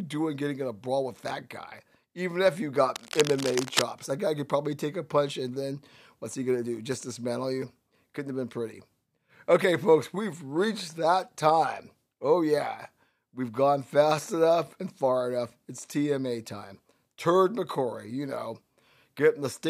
doing getting in a brawl with that guy? Even if you got MMA chops, that guy could probably take a punch and then what's he gonna do? Just dismantle you? Couldn't have been pretty. Okay, folks, we've reached that time. Oh yeah, we've gone fast enough and far enough. It's TMA time. Turd McCory, you know, getting the